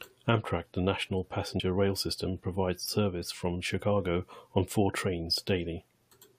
Amtrak, the national passenger rail system, provides service from Chicago on four trains daily.